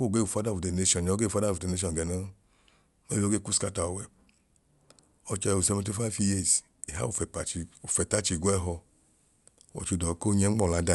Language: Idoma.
koo gee wu father of the nation nyaa ogee wu father of the nation gẹ noo maybe ogee ku scater uwẹ ọchẹ wu 75 years ihayi ofẹpache ofẹtachigwẹẹhọ ọwọicho dọọ koo nyẹ nmọ ọladanu